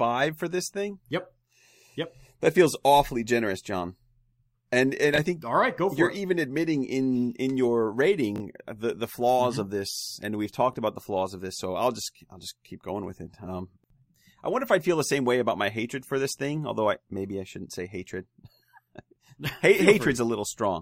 for this thing? Yep. Yep. That feels awfully generous, John. And and I think all right, go for you're it. even admitting in in your rating the the flaws mm-hmm. of this, and we've talked about the flaws of this. So I'll just I'll just keep going with it. Um, I wonder if I'd feel the same way about my hatred for this thing. Although I maybe I shouldn't say hatred. H- hatred's a little strong.